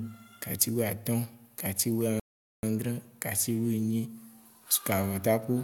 katsi weatɔ̃, katsi wiaadre, katsi wenyi, kavetakpu